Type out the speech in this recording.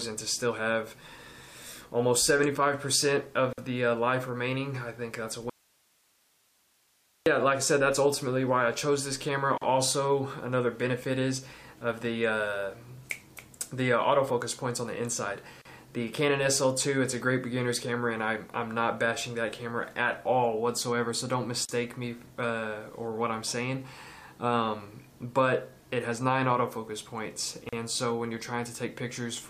and to still have almost seventy five percent of the uh, life remaining, I think that's a win yeah, like I said, that's ultimately why I chose this camera. Also, another benefit is of the uh, the autofocus points on the inside the Canon SL2, it's a great beginner's camera, and I, I'm not bashing that camera at all whatsoever, so don't mistake me uh, or what I'm saying. Um, but it has nine autofocus points, and so when you're trying to take pictures